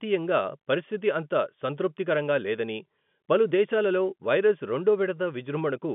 పరిస్థితి అంత సంతృప్తికరంగా లేదని, పలు దేశాలలో వైరస్ రెండో విడత విజృంభణకు